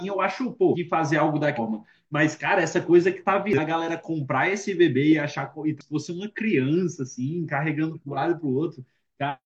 eu acho, pô, fazer algo daquela forma. Mas, cara, essa coisa que tá virando galera comprar esse bebê e achar co- e fosse uma criança, assim, carregando pro lado e pro outro.